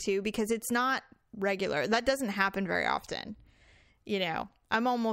too because it's not regular. That doesn't happen very often. You know, I'm almost